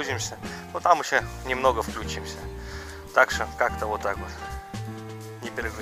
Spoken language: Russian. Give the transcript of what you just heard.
Вот ну, там еще немного включимся. Так что как-то вот так вот. Не